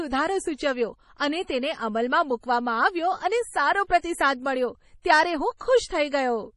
સુધારો સૂચવ્યો, અને તેને અમલમાં મૂકવામાં આવ્યો અને સારો પ્રતિસાદ મળ્યો, ત્યારે હું ખુશ થઈ ગયો.